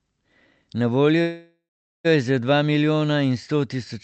Na voljo je za dva milijona in sto